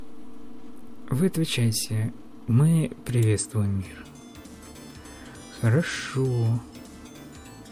Вы отвечаете, мы приветствуем мир. Хорошо.